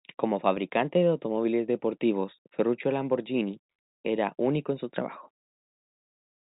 Como fabricante de automóviles deportivos, Ferruccio Lamborghini era único en su trabajo.